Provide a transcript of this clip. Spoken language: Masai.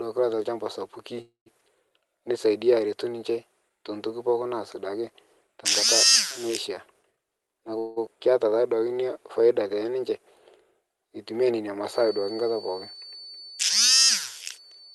duake loata lchamba sapuki, neisaidia eretu ninche te ntoki pooki naas duake tenkata naishaa, naaku keata ta duake inia [cs[ faida te ninche etumiyaa neina masaa naa duake pookin.